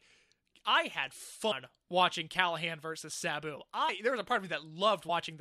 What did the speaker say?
I had fun watching Callihan versus Sabu. I there was a part of me that loved watching